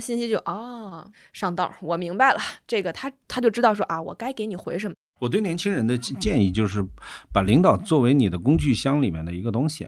信息就啊，上道，我明白了。这个他他就知道说啊，我该给你回什么。我对年轻人的建议就是，把领导作为你的工具箱里面的一个东西。